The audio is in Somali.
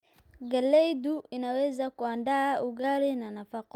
Galaydu inaweza kuandaa ugali na nafaqo.